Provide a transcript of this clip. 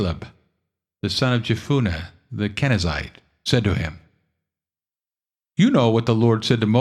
Caleb, the son of Jephunneh the Kenizzite, said to him, You know what the Lord said to